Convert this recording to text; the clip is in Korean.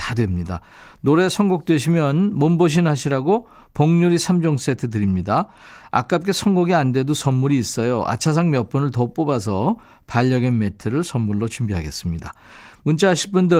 다 됩니다. 노래 선곡되시면 몸보신 하시라고 복요리 3종 세트 드립니다. 아깝게 선곡이 안 돼도 선물이 있어요. 아차상 몇 분을 더 뽑아서 반려견 매트를 선물로 준비하겠습니다. 문자 하실 분들